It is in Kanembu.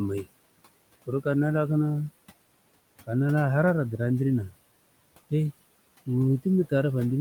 mayi. Kuru kanna kanaa, kanaa hararo drandirna, ti ngunuwutumbu daaro fandimi,